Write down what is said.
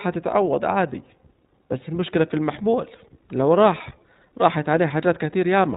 هتتعوض عادي بس المشكلة في المحمول لو راح راحت عليه حاجات كتير ياما